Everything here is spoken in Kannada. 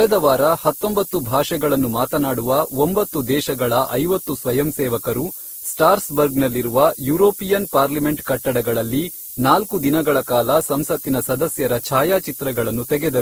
ಕಳೆದ ವಾರ ಹತ್ತೊಂಬತ್ತು ಭಾಷೆಗಳನ್ನು ಮಾತನಾಡುವ ಒಂಬತ್ತು ದೇಶಗಳ ಐವತ್ತು ಸ್ವಯಂಸೇವಕರು, ಸ್ಟಾರ್ಸ್ ಬರ್ಗ್ನಲ್ಲಿರುವ ಯುರೋಪಿಯನ್ ಪಾರ್ಲಿಮೆಂಟ್ ಕಟ್ಟಡಗಳಲ್ಲಿ ನಾಲ್ಕು ದಿನಗಳ ಕಾಲ ಸಂಸತ್ತಿನ ಸದಸ್ಯರ ಛಾಯಾಚಿತ್ರಗಳನ್ನು ತೆಗೆದರು